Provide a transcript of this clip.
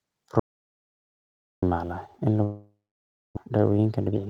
isticmaalaa in dawooyinka dabiiciga